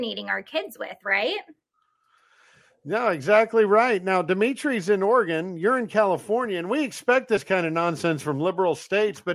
our kids with, right? No, exactly right. Now, Dimitri's in Oregon, you're in California, and we expect this kind of nonsense from liberal states. But